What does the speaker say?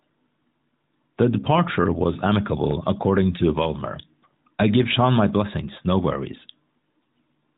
The departure was amicable according to Vollmer: I give Sean my blessings, no worries.